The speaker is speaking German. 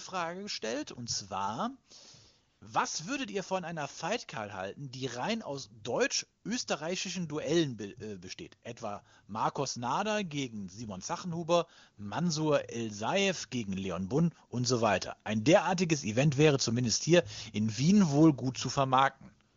Frage gestellt und zwar, was würdet ihr von einer Fight Card halten, die rein aus deutsch-österreichischen Duellen be äh besteht? Etwa Markus Nader gegen Simon Zachenhuber, Mansur El Saif gegen Leon Bunn und so weiter. Ein derartiges Event wäre zumindest hier in Wien wohl gut zu vermarkten.